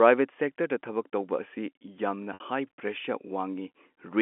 private ꯁꯦꯛꯇꯔꯗ ꯊꯕꯛ ꯇꯧꯕ ꯑꯁꯤ ꯌꯥꯝꯅ ꯍꯥꯏ ꯄ꯭ꯔꯦꯁꯔ ꯋꯥꯡꯉꯤ